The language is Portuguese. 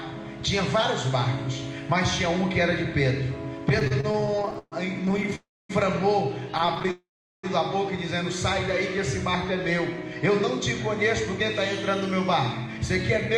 tinha vários barcos, mas tinha um que era de Pedro. Pedro não, não inframou abrindo a boca e dizendo: Sai daí que esse barco é meu. Eu não te conheço porque está entrando no meu barco. Isso aqui é meu,